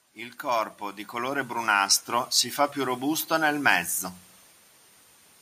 Il corpo, di colore brunastro, si fa più robusto nel mezzo.